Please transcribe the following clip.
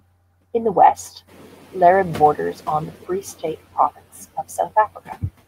In the west, Leribe borders on the Free State Province of South Africa.